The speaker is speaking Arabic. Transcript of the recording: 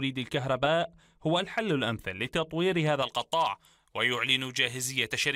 الكهرباء هو الحل الأمثل لتطوير هذا القطاع ويعلن جاهزية